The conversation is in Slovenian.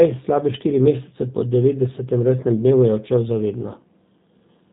slabe štiri mesece po devetdesetem rojstnem dnevu, je odšel za vedno.